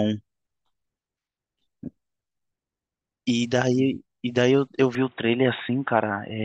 Um. E daí e daí eu, eu vi o trailer assim, cara,